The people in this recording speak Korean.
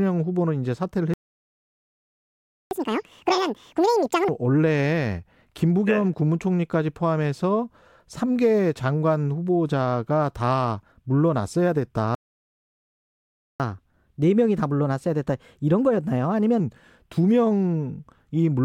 후보는 이제 사퇴를 했으니까요. 그러면 네네. 네. 국민의힘 입장은 원래 김부겸 네. 국무총리까지 포함해서 3개 장관 후보자가 다 물러났어야 됐다. 네 명이 다 물러났어야 됐다. 이런 거였나요? 아니면 두 명이